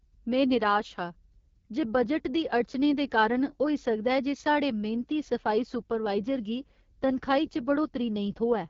में निराश हा जे बजट दी अड़चनें दे कारण होई सकदा ऐ जे साढ़े मेह्नती सफाई सुपरवाइजर गी तनखाही च बढ़ोतरी नेईं थ्होऐ।